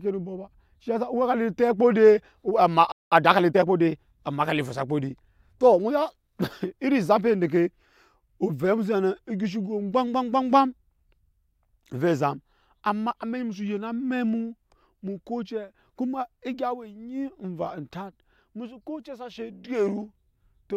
ni abɔk ba shiya sa owɛ kavii tepo akpo ede adaa ka vii tep akpo edee tɔ mu ya in ezampe ede endeke avɛ gishi go egbam gbam gbam gbam ovɛ ezam amɛk musu yen amɛk mu, mu ko ocɛ kuma egya ewe nu onyi enva entat musu koocɛ sa she egyɛru to